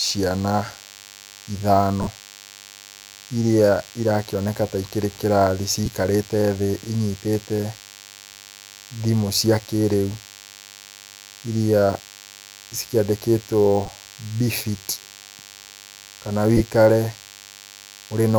ciana ithano iria irakĩoneka ta ikĩrĩ kĩrathi cikarĩte thĩ inyitĩte thimũ cia kĩrĩu, iria cikĩandĩkĩtwo befit, kana wĩkare ũrĩ na